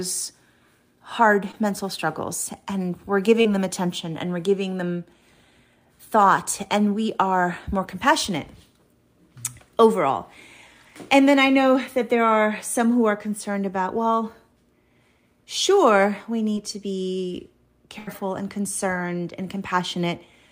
those hard mental struggles and we're giving them attention and we're giving them thought and we are more compassionate overall. And then I know that there are some who are concerned about, well, sure, we need to be careful and concerned and compassionate,